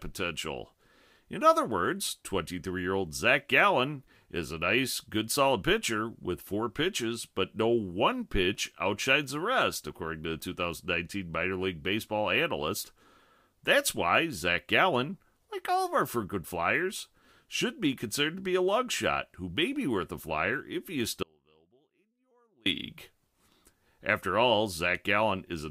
potential. In other words, 23 year old Zac Gallen is a nice, good, solid pitcher with four pitches, but no one pitch outshines the rest, according to the 2019 minor league baseball analyst. That's why Zac Gallen, like all of our frequent flyers, should be considered to be a lug shot who may be worth a flyer if he is still league. After all, Zac Gallen is a